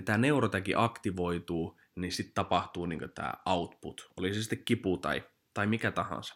tämä neurotäki aktivoituu, niin sitten tapahtuu niin tämä output, oli se sitten kipu tai, tai mikä tahansa.